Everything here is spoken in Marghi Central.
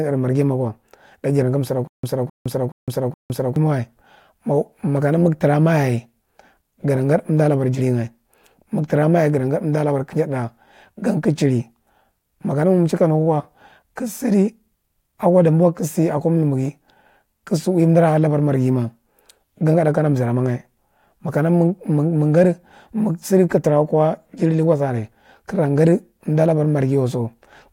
kiyad marghi mako daye ja ta gadi suda mae wa magu tra mayaye gata gachi umda labar juriya, ma ga tra mayaye gata jadi kiyadra gan kagu chiri, maka magun chai kaneghi ko kagu sidu ako damboa kagu si a milmilghi ma ka si udi unda labar marghi ma gata gadi thath kana umzira maga ma ga ta gadi rha gu sidi ka tra gwazama ka ara njadi umda labar marghi waso